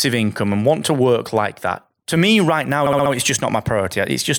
income and want to work like that. To me, right now, it's just not my priority. It's just,